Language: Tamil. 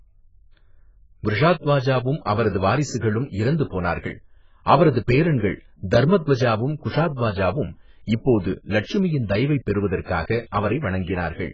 விருஷாத்வாஜாவும் அவரது வாரிசுகளும் இறந்து போனார்கள், அவரது பேரன்கள் தர்மத்வஜாவும் குஷாத்வாஜாவும் இப்போது லட்சுமியின் தயவைப் பெறுவதற்காக அவரை வணங்கினார்கள்.